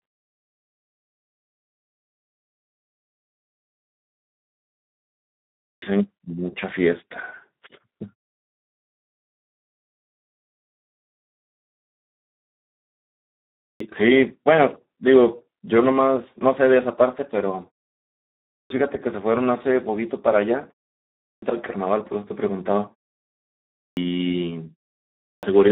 Sí, dicen mucha fiesta. sí, bueno, digo, yo nomás no sé de esa parte, pero fíjate que se fueron hace poquito para allá, al carnaval, por eso te preguntaba. Y seguridad,